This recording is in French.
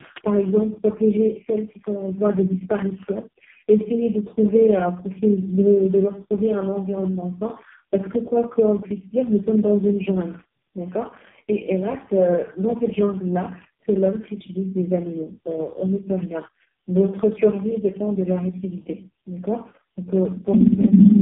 Par exemple, protéger celles qui sont en voie de disparition, essayer de trouver, euh, pour qu'ils, de, de leur trouver un environnement sain, parce que quoi qu'on puisse dire, nous sommes dans une jungle, d'accord? Et, et là, ce- dans cette jungle-là, c'est l'homme qui utilise des animaux. Euh, on n'y peut rien. Notre survie dépend de leur utilité. D'accord? Donc, euh, pour les animaux